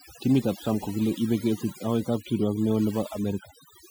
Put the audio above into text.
Timit ab Trump kokile ibe kesiit agoi kap kiruok ne oo nebo Amerika